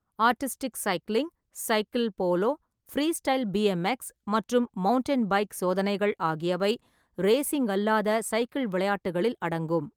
Artistic cycling, cycle polo, freestyle B M X மற்றும் mountain bike சோதனைகள் ஆகியவை racing அல்லாத சைக்கிள் விளையாட்டுகளில் அடங்கும்.